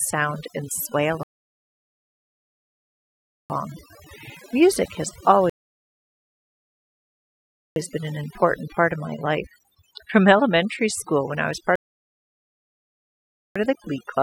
sound and sway along. Music has always been an important part of my life. From elementary school, when I was part of the glee club,